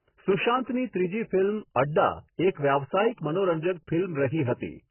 સુશાંતની ત્રીજી ફિલ્મ 'અડ્ડા' એક વ્યવસાયીક મનોરંજક ફિલ્મ રહી હતી.